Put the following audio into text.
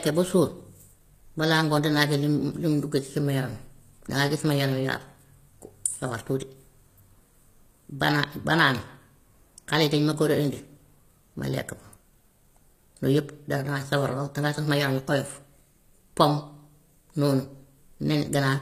lekkee ba suur balaa ngoon dinaa gis lu lu ma bugg si suma yaram bi, dana gis suma yaram bi ya ku sawar tuuti. Bana banaana xale yi dañ ma ko war a indil ma lekk ko, yooyu yëpp daf ma sawarloo, danaa tax sama yaram bi oyof, pom noonu, nenu ganaar